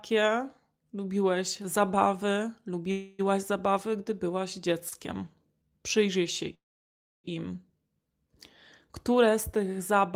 jakie lubiłeś zabawy, lubiłaś zabawy, gdy byłaś dzieckiem. Przyjrzyj się im. Które z tych